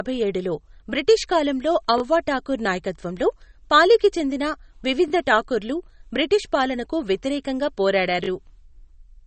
యాభై ఏడులో బ్రిటిష్ కాలంలో ఔవా ఠాకూర్ నాయకత్వంలో పాలీకి చెందిన వివిధ ఠాకూర్ లు బ్రిటిష్ పాలనకు వ్యతిరేకంగా పోరాడారు.